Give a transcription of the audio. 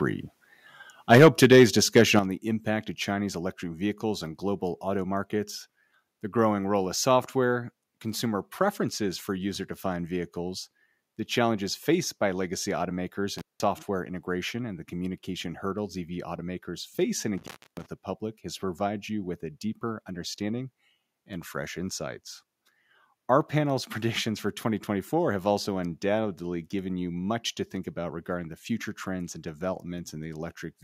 I hope today's discussion on the impact of Chinese electric vehicles on global auto markets, the growing role of software, consumer preferences for user defined vehicles, the challenges faced by legacy automakers software integration, and the communication hurdles EV automakers face in the public has provided you with a deeper understanding and fresh insights. Our panel's predictions for 2024 have also undoubtedly given you much to think about regarding the future trends and developments in the electric